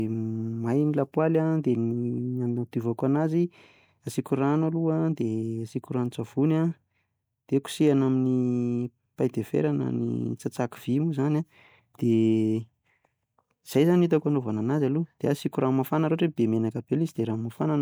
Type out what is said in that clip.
may ny lapoaly an dia ny dia ny hanadiovako an'azy: asiko rano aloha an, dia asiko ranontsavony an, dia kosehana amin'ny paille de fer, na ny tsatsako vy moa izany an, dia izay izany no hitako hanaovana an'azy aloha, dia asiko rano mafana raha ohatra be menaka be ilay izy dia rano mafana